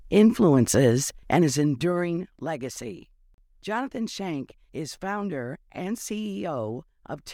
influences, and his enduring legacy. Jonathan Shank is founder and CEO of